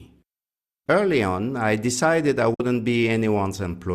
Early on, I decided I wouldn't be anyone's employee.